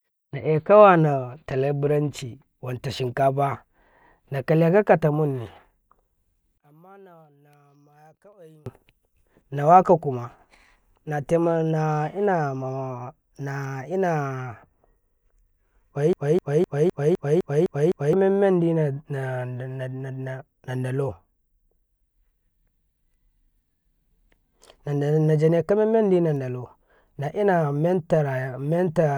﻿na eka wana ta lebiranci wanta shinkafa nakaleka katamunnau ammanama namayaka ƙwayin nawaka kuma na temona nainama naina ƙwayinyi memmanda na nan nan dalau nan jane kamem mandi nan dalau namen tara